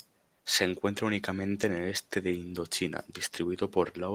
Se encuentra únicamente en el este de Indochina, distribuido por